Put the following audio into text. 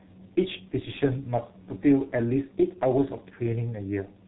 each physician must fulfil at least eight hours of training a year